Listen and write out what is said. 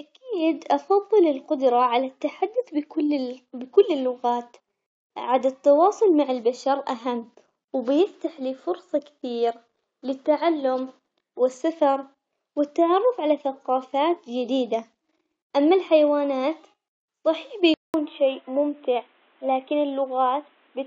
أكيد أفضل القدرة على التحدث بكل ال- بكل اللغات عاد التواصل مع البشر أهم، وبيفتح لي فرصة كثير للتعلم والسفر والتعرف على ثقافات جديدة، أما الحيوانات صحيح بيكون شي ممتع لكن اللغات